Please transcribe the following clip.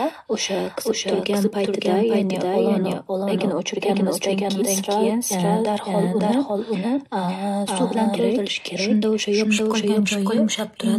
o'sha qizib turgan paytida, ya'ni olovni tagini o'chirganimizdan keyin sra- darhol uni suv bilan kerak. Shunda o'sha yopishib qolgan joyi yumshab turadi